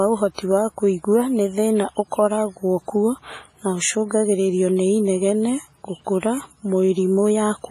ũhoti wa kũigua, nĩ thĩna ũkoragwo kuo na ũcũngagĩrĩrio nĩ inegene, gũkũra, mĩrimũ na